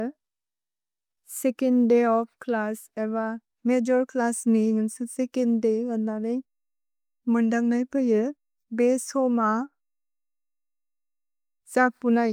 Second day of class एव major class ने। Second day गन्ध रे। मोन्दन्ग् नैप् प्रए बे सो म जपु नैक्।